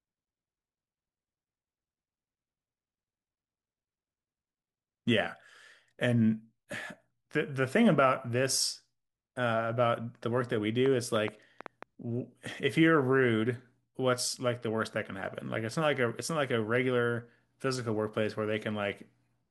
yeah, and the the thing about this, uh, about the work that we do is like w- if you're rude, what's like the worst that can happen? Like it's not like a it's not like a regular physical workplace where they can like,